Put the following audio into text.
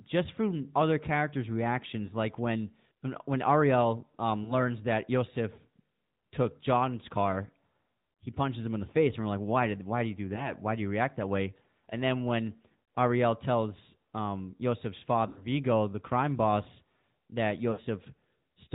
just from other characters' reactions, like when when Ariel um, learns that Yosef took John's car, he punches him in the face, and we're like, why did why do you do that? Why do you react that way? And then when Ariel tells um, Yosef's father, Viggo, the crime boss, that Yosef stole